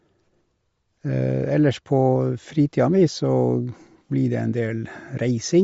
Ellers på fritida mi så blir det en del reising.